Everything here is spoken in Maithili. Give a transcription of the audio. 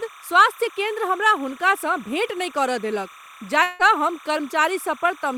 स्वास्थ्य केन्द्र हमरा हुनकासँ भेँट नहि करय देलक जाहिसँ हम कर्मचारी सब पर